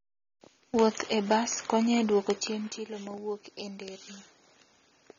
Wuoth e bas konyo e duoko chien chilo mawuok e nderni.